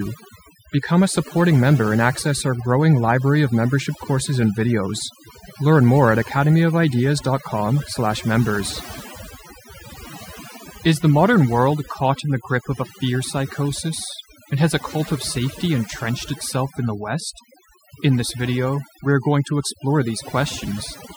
you. Become a supporting member and access our growing library of membership courses and videos. Learn more at academyofideas.com/members. Is the modern world caught in the grip of a fear psychosis? And has a cult of safety entrenched itself in the West? In this video, we are going to explore these questions.